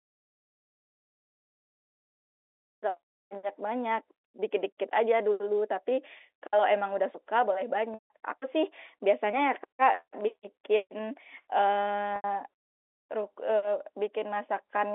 gak banyak-banyak dikit-dikit aja dulu tapi kalau emang udah suka boleh banyak aku sih biasanya ya kak bikin eh, ruk- eh, bikin masakan